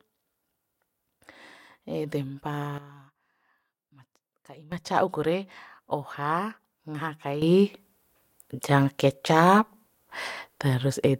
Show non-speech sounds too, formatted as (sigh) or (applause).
edempa ma (hesitation) ka ima ca'uk kure oha ngaha kai janga kecap terus